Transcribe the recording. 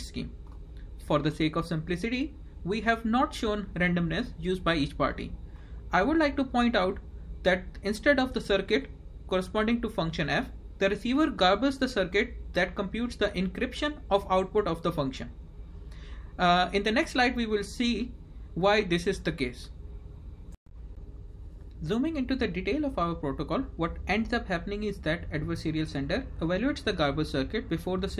scheme. For the sake of simplicity, we have not shown randomness used by each party. I would like to point out that instead of the circuit corresponding to function f, the receiver garbles the circuit that computes the encryption of output of the function. Uh, in the next slide, we will see why this is the case. Zooming into the detail of our protocol, what ends up happening is that adversarial sender evaluates the garbled circuit before the